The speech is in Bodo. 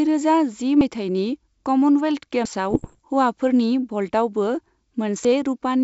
नैरोजा जि मायथायनि कमनवेल्ट गेम्साव हौवाफोरनि भल्तावबो मोनसे रुपानि